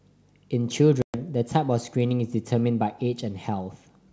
in children the type of screening is determined by age and health